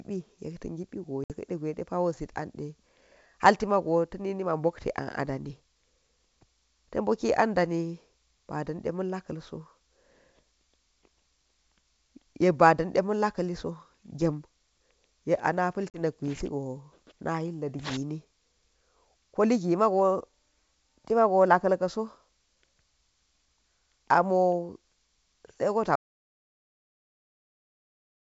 gibi, yekta̱ gibigo yekɗegwai ɗepa̱wa̱ zit an ɗe hartimago ta̱nina̱ bokti an dani, ta boki an ɗani ba̱ danɗe ma̱n laḵa̱lso, yekba̱ ɗanɗe ma̱n lakalso gem yek ana pa̱lti nakgwaisigo ra’ayi lat gini, koligi ma̱go tima̱go la̱ka̱l ka̱so, amo saiko ta̱